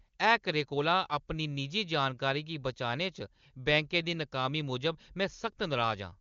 हैकरें कोला अपनी निजी जानकारी गी बचाने च बैंकै दी नाकामी मूजब में सख्त नराज आं।